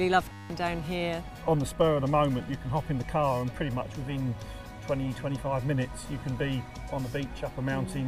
love down here. On the spur of the moment, you can hop in the car and pretty much within 20, 25 minutes, you can be on the beach, up a mountain,